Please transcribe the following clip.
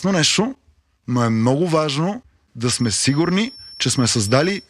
нещо, но е много важно да сме сигурни, че сме създали